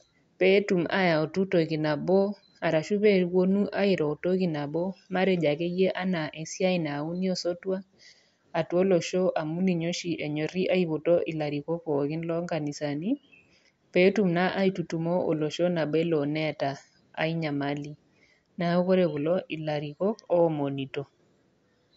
peetum ayautu toki nabo arashu pee epuonu airo entoki nabo matejo ake iyie anaa esiai naayauni osotua atua olosho amu ninye oshi enyori aipoto ilarikok pooki loo inkanisani, peetum naa airurumo olosho peewuo naa eata ainyamali. Neaku ore kulo naa ilarikok oomonito.